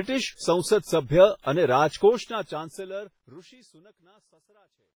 British સંસદ સભ્ય અને રાજકોષનાં ચાન્સેલર ઋષિ સુનકનાં સસરા છે.